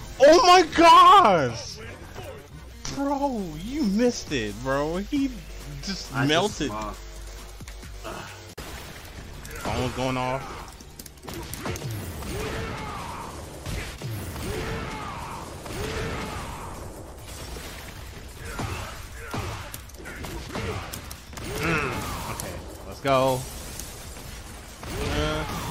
Oh my gosh! Bro, you missed it, bro. He just I melted. Almost going off. Mm. Okay, let's go.